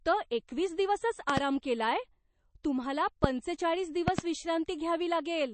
एकवीस दिवसच आराम केलाय? तुम्हाला पंचेचाळीस दिवस विश्रांती घ्यावी लागेल.